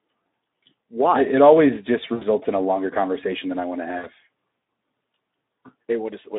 why? It, it always just results in a longer conversation than I want to have. Hey, what is, what,